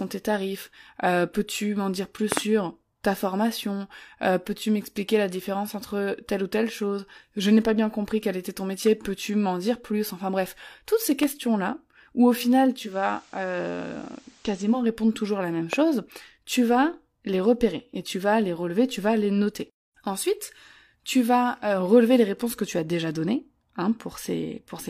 tes tarifs, peux-tu m'en dire plus sur ta formation, euh, peux-tu m'expliquer la différence entre telle ou telle chose, je n'ai pas bien compris quel était ton métier, peux-tu m'en dire plus, enfin bref, toutes ces questions-là, où au final tu vas euh, quasiment répondre toujours à la même chose, tu vas les repérer et tu vas les relever, tu vas les noter. Ensuite, tu vas euh, relever les réponses que tu as déjà données hein, pour, ces, pour ces